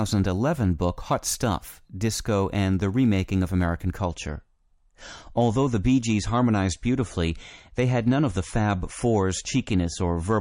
2011 book Hot Stuff Disco and the Remaking of American Culture. Although the Bee Gees harmonized beautifully, they had none of the Fab Four's cheekiness or verbal